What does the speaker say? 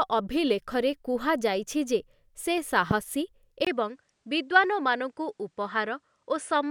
ଅଭିଲେଖରେ କୁହାଯାଇଛି ଯେ ସେ ସାହସୀ ଏବଂ ବିଦ୍ୱାନମାନଙ୍କୁ ଉପହାର ଓ